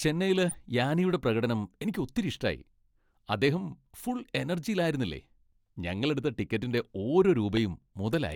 ചെന്നൈയില് യാനിയുടെ പ്രകടനം എനിക്ക് ഒത്തിരി ഇഷ്ടായി. അദ്ദേഹം ഫുൾ എനർജിലായിരുന്നില്ലേ! ഞങ്ങളെടുത്ത ടിക്കറ്റിന്റെ ഓരോ രൂപയും മുതലായി.